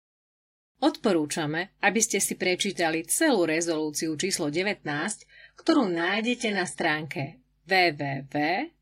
Odporúčame, aby ste si prečítali celú rezolúciu číslo 19, ktorú nájdete na stránke